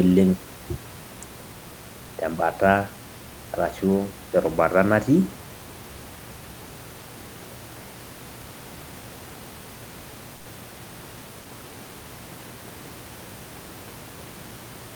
oleng tembata arashu terubata natii, naa ore ake palo orkitok nai neyieu nalo ailepie tesiai, naa